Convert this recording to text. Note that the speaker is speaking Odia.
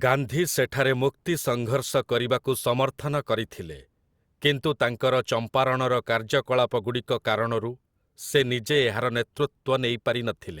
ଗାନ୍ଧୀ ସେଠାରେ ମୁକ୍ତିସଂଘର୍ଷ କରିବାକୁ ସମର୍ଥନ କରିଥିଲେ, କିନ୍ତୁ ତାଙ୍କର ଚମ୍ପାରଣର କାର୍ଯ୍ୟକଳାପଗୁଡ଼ିକ କାରଣରୁ ସେ ନିଜେ ଏହାର ନେତୃତ୍ୱ ନେଇପାରିନଥିଲେ